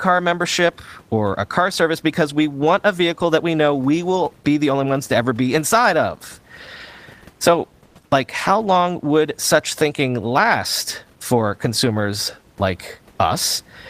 membership or a car service because we want a vehicle that we know we will be the only ones to ever be inside of. So, like, how long would such thinking last for consumers like us?